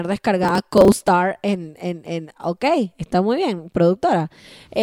descargada CoStar en, en, en ok, está muy bien, productora.